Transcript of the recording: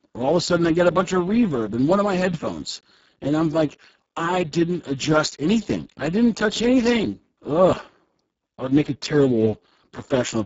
or all of a sudden I get a bunch of reverb in one of my headphones, and I'm like, I didn't adjust anything. I didn't touch anything. Ugh. I would make a terrible professional